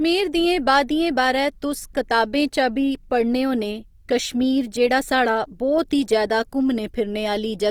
कश्मीर दियें बादियें बारै तुस कताबें च बी पढ़ने होने कश्मीर जेह्‌ड़ा साढ़ा बहु्त ही जैदा घुम्मने फिरने आह्‌ली